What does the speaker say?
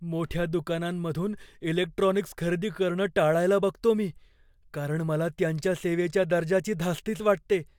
मोठ्या दुकानांमधून इलेक्ट्रॉनिक्स खरेदी करणं टाळायला बघतो मी, कारण मला त्यांच्या सेवेच्या दर्जाची धास्तीच वाटते.